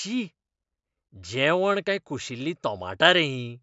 शी! जेवण काय कुशिल्लीं तोमाटां रे हीं.